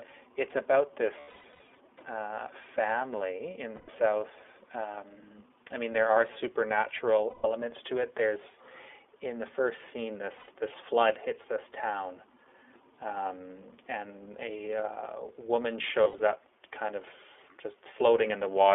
it's about this uh, family in South. Um, I mean, there are supernatural elements to it. There's in the first scene, this this flood hits this town, and a uh, woman shows up, kind of just floating in the water,